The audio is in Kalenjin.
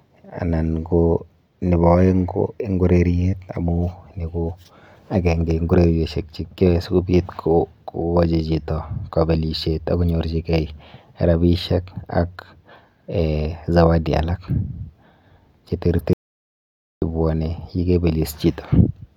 anan ko nebo oeng ko ureriet amun nii ko akeng'e en orerioshek sikobit ko kobelishet akonyorchike rabishek ak zawadi cheterterchin chebwone yeibelis chito.